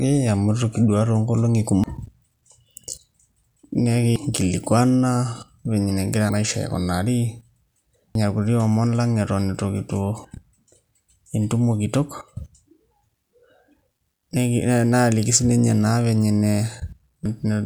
amu itu kiduaa toonkolong'i kumok nekingilikuana venye negira maisha aikunari nekinya irkuti omon lang' eton itu kipuo entumo kitok naaliki sininye naa vile